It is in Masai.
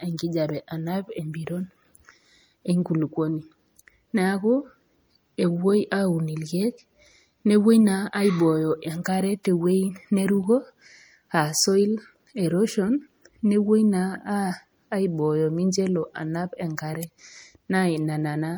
enkijepe anap empiron enkuluponi, naaku epoi aun irkeek, nepi naa aibooyo enkare teweji neruko aa soil erosion nepoi aibooyo mincho elo anapa enkare, naa ina naa